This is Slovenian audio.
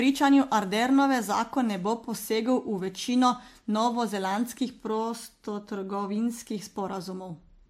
prepričanju Ardernove zakon ne bo posegel v večino novozelandskih prostotrgovinskih sporazumov.